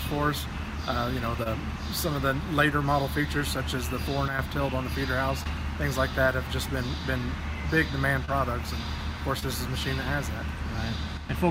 for us. Uh, you know, the some of the later model features, such as the four and a half tilt on the feeder house, things like that, have just been been big demand products. And of course, this is a machine that has that. Right. And folks